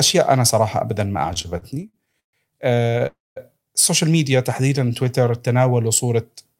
اشياء انا صراحه ابدا ما اعجبتني السوشيال آه، ميديا تحديدا تويتر تناولوا صوره